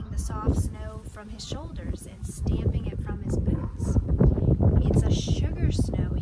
the soft snow from his shoulders and stamping it from his boots. It's a sugar snow,